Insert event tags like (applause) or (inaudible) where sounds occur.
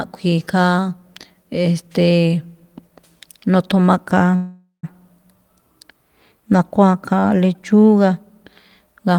naꞌkhui̱i̱ khaa, e̱ste̱e̱, (hesitation) nothon maka, nakhuáa khaa, lechuga